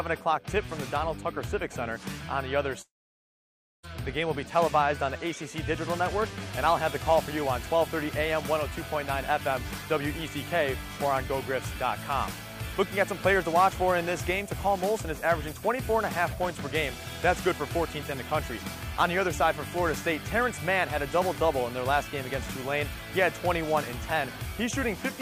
o'clock tip from the Donald Tucker Civic Center on the other The game will be televised on the ACC Digital Network and I'll have the call for you on 1230 AM 102.9 FM WECK or on GoGriffs.com. Looking at some players to watch for in this game, Takal Molson is averaging 24 and a half points per game. That's good for 14th in the country. On the other side for Florida State, Terance Mann had a double-double in their last game against Tulane. He had 21 and 10. He's shooting